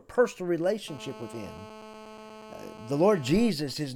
personal relationship with him. Uh, the Lord Jesus is